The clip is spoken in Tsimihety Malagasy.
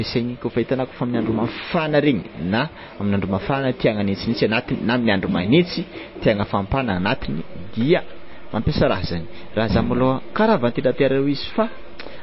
ampiasaingny kôfa hitanao kôfa amin'ny andro mafana regny na amin'ny andro mafana tiagna hagnintsinintsy na amin'ny andro magnintsy tiagna afampana agnatiny dia mampiasa raha zany, raha zany molo kara ventilateur reo izy fa